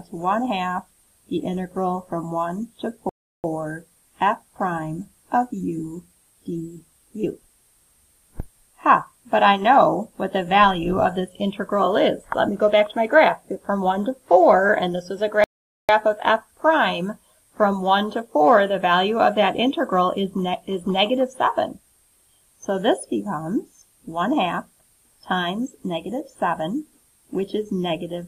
1 half the integral from 1 to 4 f prime of u du. Ha, but I know what the value of this integral is. Let me go back to my graph. From 1 to 4, and this was a graph of f prime, from 1 to 4, the value of that integral is, ne is negative 7. So this becomes 1 half times negative 7, which is negative